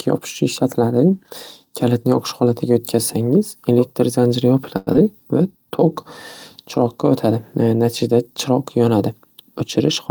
yopish uchun ishlatiladi. Kalitni yoqish holatiga o'tkazsangiz elektr zanjiri yopiladi va to'k chiroqqa o'tadi. Natijada chiroq yonadi. O'chirish